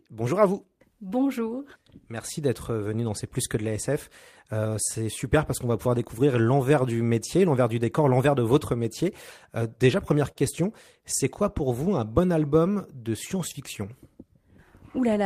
bonjour à vous. Bonjour. Merci d'être venu dans C'est plus que de l'ASF. Euh, c'est super parce qu'on va pouvoir découvrir l'envers du métier, l'envers du décor, l'envers de votre métier. Euh, déjà, première question, c'est quoi pour vous un bon album de science-fiction Ouh là